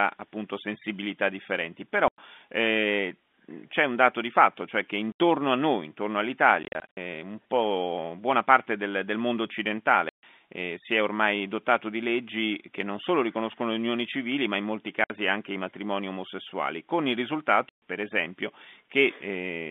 appunto sensibilità differenti. Però c'è un dato di fatto, cioè che intorno a noi, intorno all'Italia, eh, un po' buona parte del, del mondo occidentale eh, si è ormai dotato di leggi che non solo riconoscono le unioni civili, ma in molti casi anche i matrimoni omosessuali, con il risultato, per esempio, che eh,